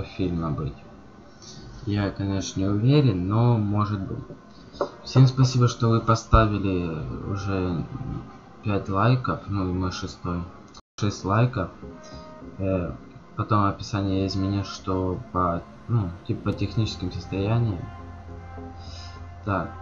фильма быть. Я, конечно, не уверен, но может быть. Всем спасибо, что вы поставили уже 5 лайков, ну и мой шестой, 6 лайков. Э, потом описание я изменил, что по, ну, типа по техническим состояниям. Так.